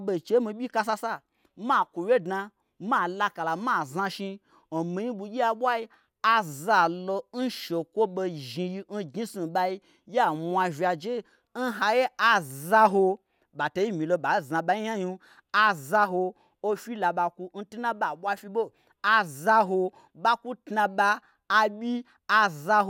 ɓe n chei n mi ɓyikasa sa ma kwu wye dna ma laka ma zna shni n minyi ɓugyi a ɓwai azalo n shekwo ɓei zhni nyi n gnyisnu n ɓei ya mwa vya je, n haiye azaho ɓa tei milo ɓei zna ɓei nyanyim. azaho offyi laɓa kwu n tu aɓoaɓwa fyi ɓo. azaho ɓa kwu tna ɓa aɓyi. azaho